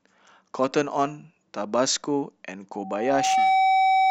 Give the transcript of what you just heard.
Cotton On Tabasco and Kobayashi